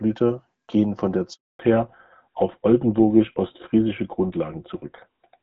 Warmblüter gehen von der Zucht her auf oldenburgisch-ostfriesische Grundlagen zurück.